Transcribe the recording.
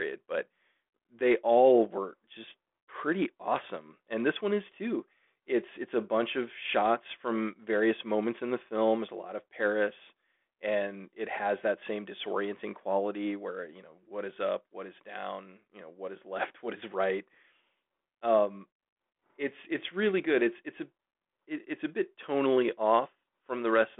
period, but they all were just pretty awesome, and this one is too. It's it's a bunch of shots from various moments in the film. There's a lot of Paris, and it has that same disorienting quality where you know what is up, what is down, you know what is left, what is right. Um, it's it's really good. It's it's a it, it's a bit tonally off from the rest